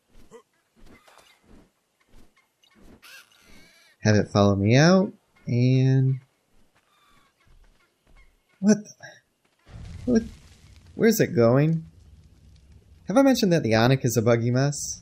Have it follow me out, and... What the... What? Where's it going? Have I mentioned that the Onyx is a buggy mess?